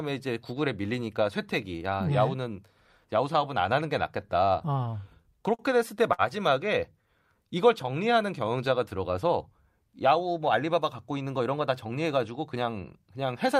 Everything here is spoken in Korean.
이제 구글에 밀리니까 쇠퇴기 야 예. 야후는 야후 사업은 안 하는 게 낫겠다. 어. 그렇게 됐을 때 마지막에 이걸 정리하는 경영자가 들어가서 야후 뭐 알리바바 갖고 있는 거 이런 거 다 정리해 가지고 그냥 그냥